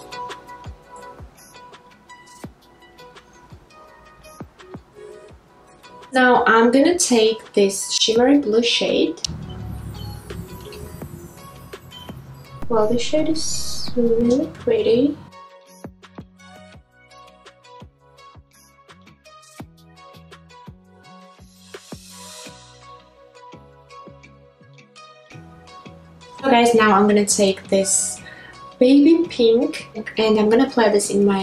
Now I'm gonna take this shimmery blue shade. Well, the shade is really pretty. So guys, now I'm gonna take this baby pink and I'm gonna apply this in my